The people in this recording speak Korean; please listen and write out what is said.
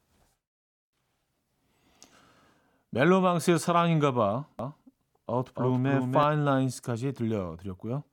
멜로망스의 사랑인가봐, 아웃블룸의 Fine Lines까지 들려드렸고요.